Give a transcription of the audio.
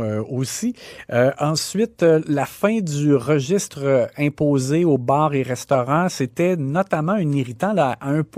euh, aussi. Euh, ensuite, la fin du registre imposé aux bars et restaurants, c'était notamment un irritant à un point